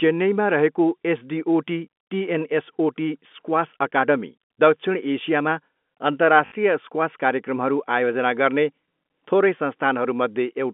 चेन्नईमा रहेको SDOT TNSOT squash academy दक्षिण एसियामा अन्तर्राष्ट्रिय स्क्वास कार्यक्रमहरू आयोजना गर्ने थोरै संस्थानहरूमध्ये